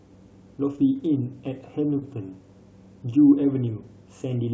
Lofi Inn at Hamilton Joo Avenue Sandy